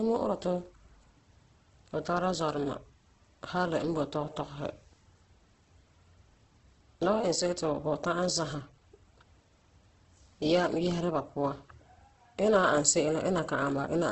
nimmu'urɛ ti fu tara zɔduma hali n boi tɔgetɔgesi la wan iŋɛ se'em ti fu ta'am zamesɛ yɛm yese ba puan. Ina n ani se'em la, ina ka ani bala ina